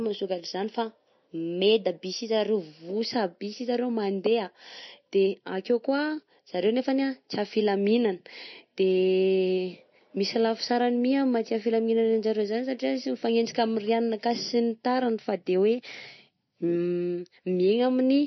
angamba sokatra zany fa meda by sy zareo vosa by sy zareo mandeha, de akeo koà zareo nefany an tia filaminana, de misy lafi-tsarany mi amin'ny maha tia filaminana anjareo zany satria tsy ifagnenjika amin'ny rianona akasy sy ny taroiny fa de hoe miegna amin'ny